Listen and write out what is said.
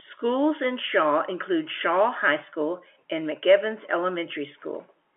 Schools in Shaw include Shaw High School and McEvans Elementary School.